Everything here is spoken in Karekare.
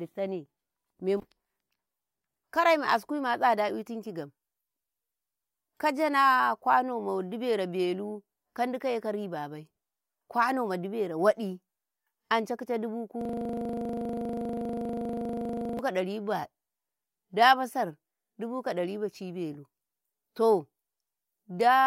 ditane kare ma asku tsada yutinkigam ka gyana kwano ma dibero belu kadikaye ka ribabai, kwano ma debero waɗi ance kice dubu kunu, dari badu damasar dubu ka ɗari bacibelu. Toh da